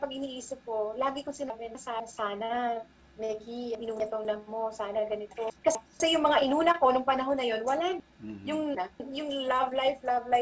pag iniisip ko, lagi ko sinasabi na sana, Maggie, itong inuna mo, sana ganito. Kasi yung mga inuna ko, nung panahon na yon wala na. Mm-hmm. Yung, yung love life, love life